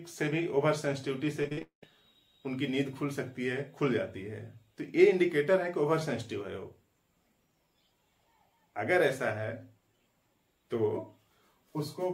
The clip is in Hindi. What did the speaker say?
से भी ओवर सेंसिटिविटी से भी उनकी नींद खुल सकती है खुल जाती है तो ये इंडिकेटर है कि ओवर सेंसिटिव है वो अगर ऐसा है तो उसको